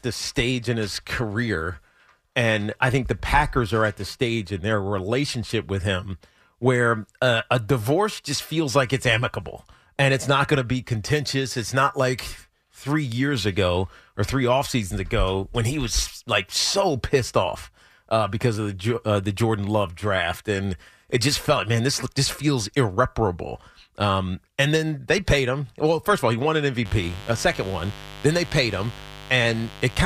the stage in his career, and I think the Packers are at the stage in their relationship with him where uh, a divorce just feels like it's amicable and it's not going to be contentious. It's not like three years ago or three off seasons ago when he was like so pissed off uh, because of the uh, the Jordan Love draft, and it just felt like, man, this this feels irreparable. Um, and then they paid him. Well, first of all, he won an MVP, a second one. Then they paid him, and it kind